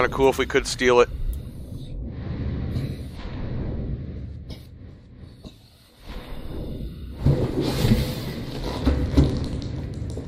of cool if we could steal it.